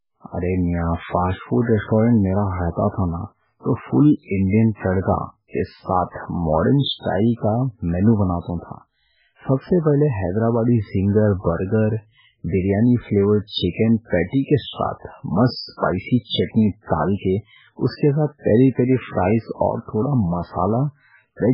ارے میاں فاسٹ فوڈ ریسٹورنٹ میرا رہتا تھا نا تو فُلی انڈین تڑکا کے ساتھ ماڈرن اسٹائل کا مینو بناتوں تھا۔ سب سے پہلے حیدرآبادی زنگر برگر، بریانی فلیور چکن پیٹی کے ساتھ مس اسپائسی چٹنی ڈال کے، اس کے ساتھ پیری پیری فرائز اور تھوڑا مسالہ ویج